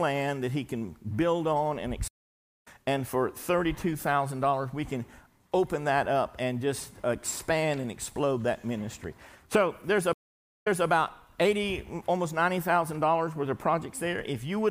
land that he can build on and expand. And for $32,000, we can open that up and just expand and explode that ministry. So there's about 80, almost $90,000 worth of projects there. If you would